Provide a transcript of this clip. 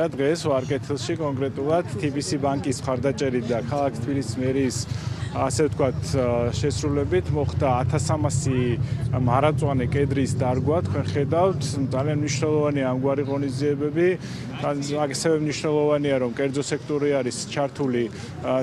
დღეს ვარკეთილში კონკრეტულად TBC ბანკის ხარდაჭერით და ქალაქ თბილისის მერიის ასე ვთქვათ შესრულებით მოხდა 1300 მარაწვანე კედრის დარგვა თქვენ ხედავთ ძალიან მნიშვნელოვანი ამგვარი ღონისძიებები ასე ასევე მნიშვნელოვანია, რომ კერძო სექტორი არის ჩართული